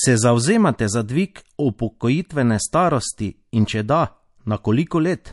Se zavzemate za dvig upokojitvene starosti in če da, na koliko let?